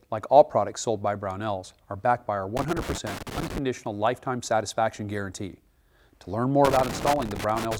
like all products sold by Brownells, are backed by our 100% unconditional lifetime satisfaction guarantee. To learn more about installing the Brownells